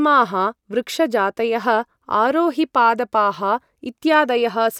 गुल्माः वृक्षजातयः आरोहिपादपाः इत्यादयः